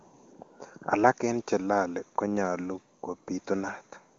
Alak en chelali konyalu ko bitunat.